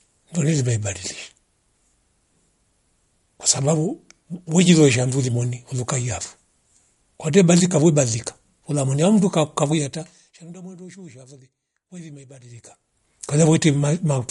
ndwere limeibadili kwasababu wiji zshonduli limwoni hulu kaiyavo kwete balika vwe badilika hula moniam mndu kakavuwieta shamndwe mweru ushu shavoli kweli meibadilika kwalia voti mmali mavo